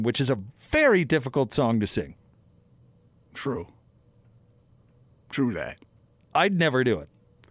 which is a very difficult song to sing. True. True that. I'd never do it.